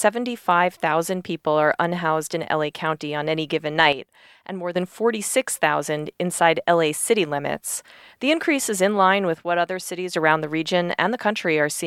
75,000 people are unhoused in LA County on any given night, and more than 46,000 inside LA city limits. The increase is in line with what other cities around the region and the country are